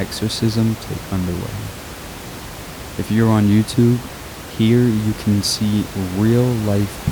exorcism take underway. If you're on YouTube, here you can see real life